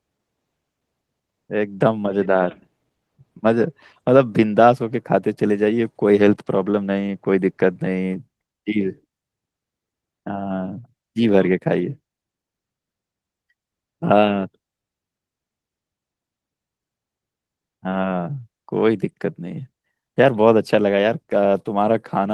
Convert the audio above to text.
एकदम मजेदार मजे मतलब बिंदास होके खाते चले जाइए कोई हेल्थ प्रॉब्लम नहीं कोई दिक्कत नहीं जी हाँ जी भर के खाइए हाँ हाँ कोई दिक्कत नहीं है यार बहुत अच्छा लगा यार का- तुम्हारा खाना